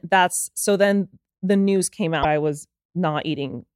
that's so then the news came out I was not eating